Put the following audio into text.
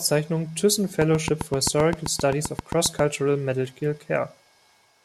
Auszeichnung „Thyssen fellowship for historical studies of cross-cultural medical care“.